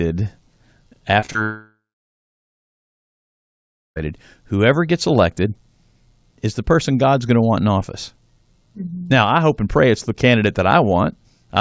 after tabulated, whoever gets elected is the person God's going to want in office. Mm-hmm. Now, I hope and pray it's the candidate that I want. I